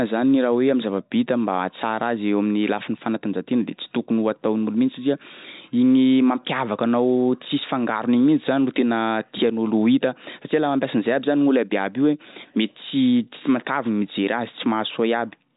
zany raha hoe am'zava-bita mba ahatsara azy eo amin'ny lafiny fanatanjahantena de tsy tokony ho ataon'olo mihitsy satria igny mampiavaka anao tsisy fangarony igny mitsy zany ro tian'olo ho hita satsia laha mampiasa an'izay aby zany gn'olo iabiby io e mety tsy tsy matavy ny mijery azy, tsy mahasoa iaby.